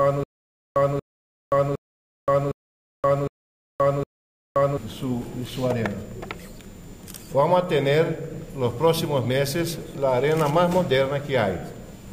va de su, de su arena. Vamos a tener los próximos meses la arena más moderna que hay,